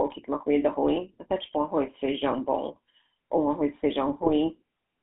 o que que é uma comida ruim, até tipo um arroz e feijão bom ou um arroz e feijão ruim.